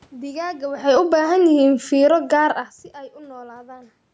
Digaagga waxay u baahan yihiin fiiro gaar ah si ay u noolaadaan.